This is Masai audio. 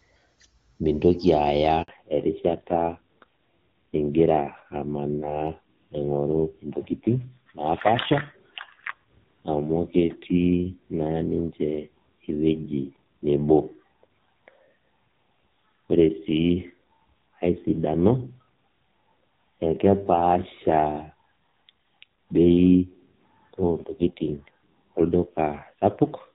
mintoki aya erishata sapuk ingira aingoru ntokikini napasha amu ketii na ninche ewoi nabo ore si ai sidano akepaasha bei ontokitin natii olduka sapuk